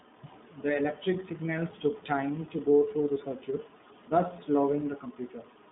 The electric signals took time to go through the circuit, thus slowing the computer.